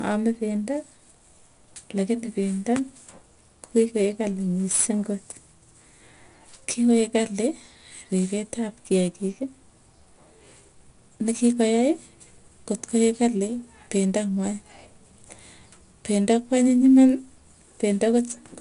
aame pendo, lakini pendo kokoek kali misiing ngot. Kikoek kali ripet ap kiagiik, nikikoyai, kot koek kali pendo ngwai. Pendo kwanyiny iman pendo